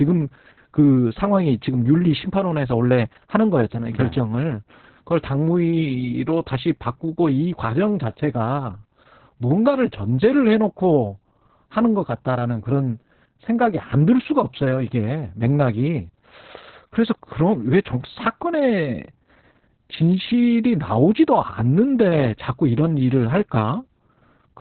지금 그 상황이 지금 윤리 심판원에서 원래 하는 거였잖아요. 네. 결정을 그걸 당무위로 다시 바꾸고 이 과정 자체가 뭔가를 전제를 해놓고 하는 것 같다라는 그런 생각이 안 들 수가 없어요. 이게 맥락이. 그래서 그럼 왜 정, 사건에 진실이 나오지도 않는데 자꾸 이런 일을 할까?